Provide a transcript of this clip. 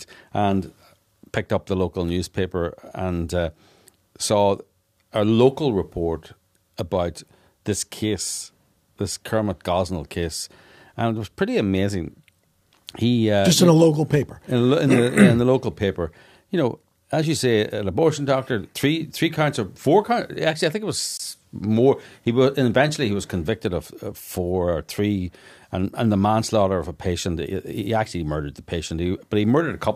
and picked up the local newspaper and uh, saw a local report about this case, this Kermit Gosnell case, and it was pretty amazing he uh, just in a local paper in, in, the, in, the, local paper you know as you say an abortion doctor three three counts of four counts actually i think it was more he was and eventually he was convicted of four or three and, and the manslaughter of a patient he, he actually murdered the patient he, but he murdered a couple